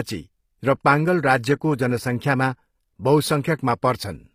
र पाङ्गल राज्यको जनसङ्ख्यामा बहुसङ्ख्यकमा पर्छन्।